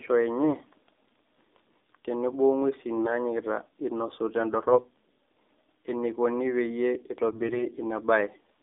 enye tenebo ing'uesi nanyikita tendorop enikone pee eitobiri inabae